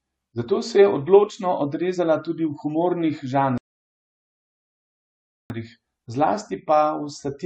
Zato se je odlično odrezala tudi v humornih žanrih, zlasti pa v satiri.